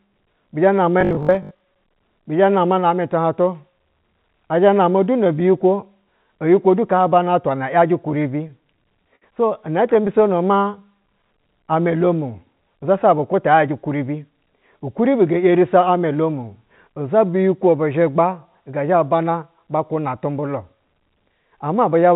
bizhɛ nama ni hwɛ. Bizhɛ nama namɛ tuhantu, ɛzhɛ nama du no biyikwo, e yikwo du kaa banaatwa na yaiɛ kuribi. So inɛtɛ mbisonoma amɛ lomu zasa ba kwo ba’ yajɛ kuribi. Ukuribi ge yeri sa awɛ lomu, uza biyikwo buzhiga gɛ zhɛ bana ba tuna tumbwa. Ama bi zhɛ